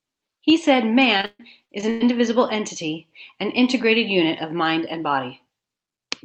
He said Man, is an indivisible entity, an integrated unit of mind and body.